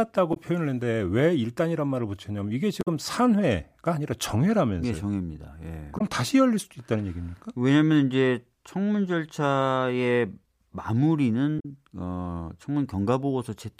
끝났다고 표현을 했는데 왜 일단이란 말을 붙였냐면 이게 지금 산회가 아니라 정회라면서요. 예, 정회입니다. 예. 그럼 다시 열릴 수도 있다는 얘기입니까? 왜냐하면 이제 청문 절차의 마무리는 어, 청문 경과 보고서